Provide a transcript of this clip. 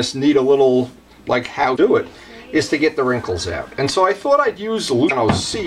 this need a little like how do it, is to get the wrinkles out. And so I thought I'd use Luciano's